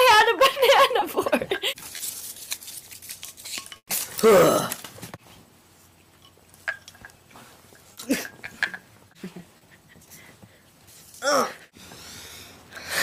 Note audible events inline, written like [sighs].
had a banana board. [sighs]